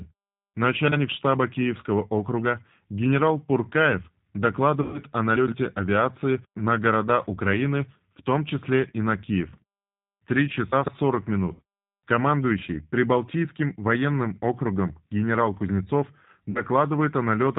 Начальник штаба Киевского округа генерал Пуркаев докладывает о налете авиации на города Украины, в том числе и на Киев. 3 часа 40 минут. Командующий Прибалтийским военным округом генерал Кузнецов докладывает о налетах